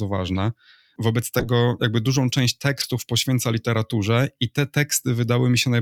ważne. Wobec tego, jakby dużą część tekstów poświęca literaturze, i te teksty wydały mi się